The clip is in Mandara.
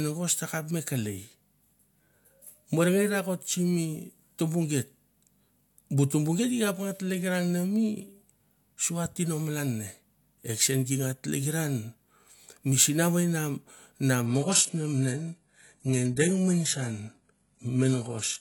menagas takap me kelei. Morngei rakot simi tumbu geit, bu tumbu geit gi kap nga tlekiran ne mi sua tino malan ne, e kesen gi nga tlekran mi sinavei n mogos menemenen nge deng menesan mi mengos